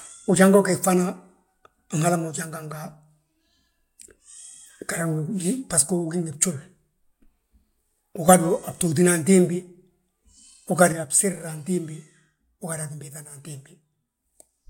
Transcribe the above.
ujanga wi gege hana, han hala ma ujanga gaa. Garaŋ we bbasgo, ugí ngi bjul, wi gadu a btootina antimbi, wi gadu a bsirna antimbi, wi gadu a ginbiiŧana antimbi.